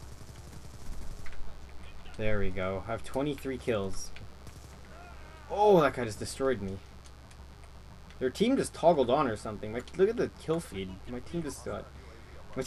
There we go. I have 23 kills. Oh, that guy just destroyed me. Their team just toggled on or something. Like, look at the kill feed. My team just got, my